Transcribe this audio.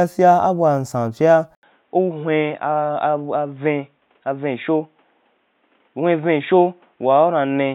gaskiya abuansan fyea u hwen a-a-a- vin-avin shoo, hwin vinsho haa ura ne